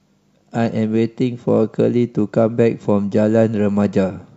I am waiting for Curley to come back from Jalan Remaja